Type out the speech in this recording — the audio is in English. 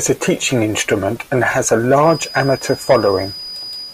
a teaching instrument and has a large amateur following.